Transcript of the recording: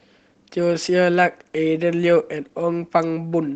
Teo Ser Luck Adrin Loi and Ong Pang Boon